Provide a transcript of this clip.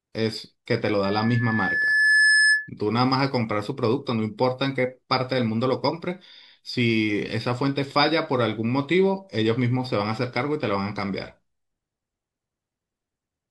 Es que te lo da la misma marca. Tú nada más a comprar su producto, no importa en qué parte del mundo lo compres, si esa fuente falla por algún motivo, ellos mismos se van a hacer cargo y te la van a cambiar.